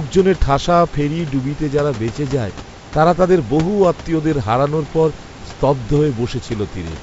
লোকজনে ঠাসা ফেরি ডুবিতে যারা বেঁচে যায়, তারা তাদের বহু আত্মীয়দের হারানোর পর স্তব্ধ হয়ে বসে ছিল তীরে।